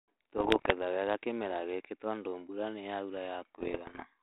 Tũkũgetha wega kĩmera gĩkĩ tondũ mbura nĩ yaura ya kũigana